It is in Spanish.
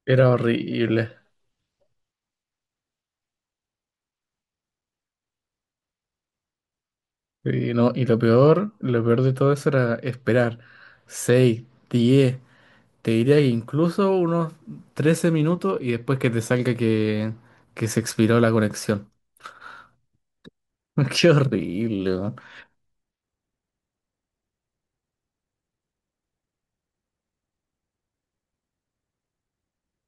era horrible. Y, no, y lo peor, lo peor de todo eso era esperar 6, 10. Te diría que incluso unos 13 minutos y después que te salga que, que se expiró la conexión. Qué horrible, weón.